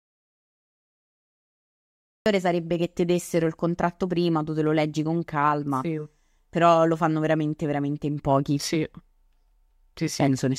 quindi... migliore sarebbe che te dessero il contratto prima, tu te lo leggi con calma. Sì. Però lo fanno veramente, veramente in pochi. Sì. sì, sì. Penso